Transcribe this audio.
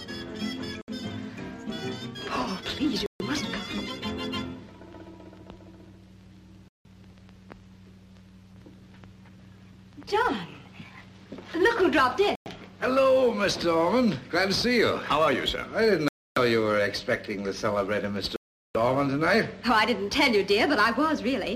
please, you must come. John, look who dropped in. Hello, Mr. Orman. Glad to see you. How are you, sir? I didn't know you were expecting the celebrated Mr. Orman tonight. Oh, I didn't tell you, dear, but I was really.